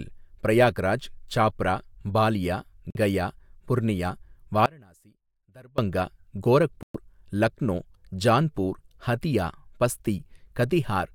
Prayagraj, Chapra, Ballia, Gaya, Purnia, Darbhanga, Gorakhpur, Lucknow, Jaunpur, Hatia, Basti, Katihar,